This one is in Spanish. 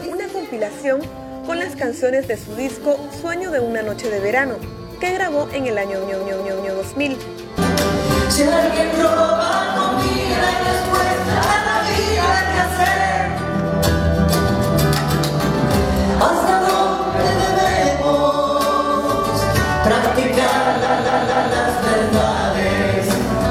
una compilación con las canciones de su disco Sueño de una noche de verano, que grabó en el año 2000.